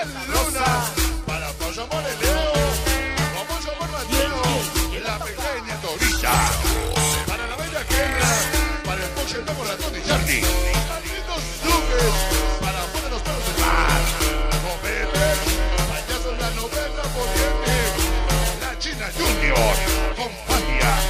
luna los